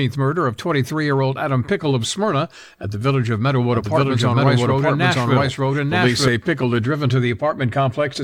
murder of 23 year old Adam Pickle of Smyrna at the village of Meadowood Apartments on Rice Road in Nashville. Police say Pickle had driven to the apartment complex to